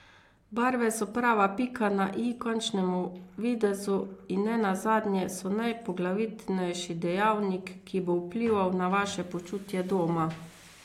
Barve so prava pika na i končnemu videzu in ne nazadnje so najpoglavitnejši dejavnik, ki bo vplival na vaše počutje doma.